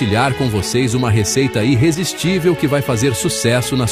com vocês uma receita irresistível que vai fazer sucesso na